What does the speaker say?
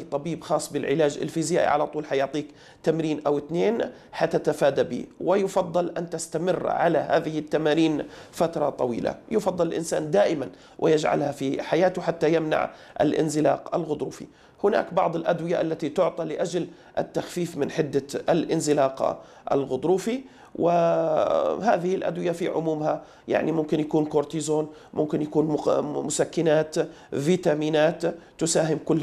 طبيب خاص بالعلاج الفيزيائي على طول حيعطيك تمرين أو اثنين حتتفادى به ويفضل أن تستمر على هذه التمارين فترة طويلة يفضل الإنسان دائما ويجعلها في حياته حتى يمنع الانزلاق الغضروفي هناك بعض الأدوية الأدوية التي تعطى لأجل التخفيف من حدة الانزلاق الغضروفي وهذه الأدوية في عمومها يعني ممكن يكون كورتيزون ممكن يكون مسكنات فيتامينات تساهم كلها